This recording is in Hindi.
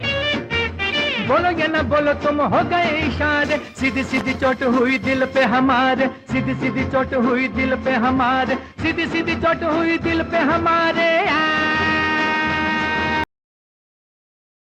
बोलो ये ना बोलो तुम हो गए इशारे सीधी सीधी चोट हुई दिल पे हमारे सीधी सीधी चोट हुई दिल पे हमारे सीधी सीधी चोट हुई दिल पे हमारे